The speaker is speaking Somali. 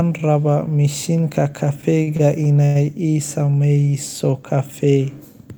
rabba mishinka kaffeyga inay ii sameyso kaffee